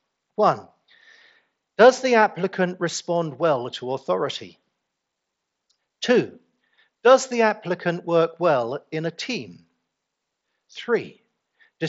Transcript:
One, does the applicant respond well to authority? Two, does the applicant work well in a team? Three,